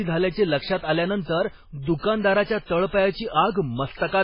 झाल्याचे लक्षात आल्यानंतर दुकानदाराच्या तळपायाची आग मस्तकात